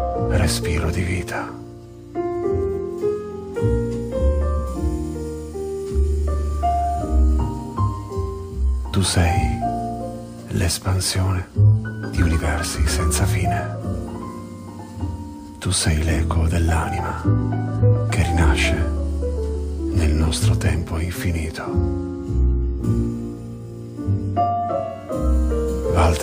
respiro di vita. Tu sei l'espansione di universi senza fine. Tu sei l'eco dell'anima che rinasce nel nostro tempo infinito. Walter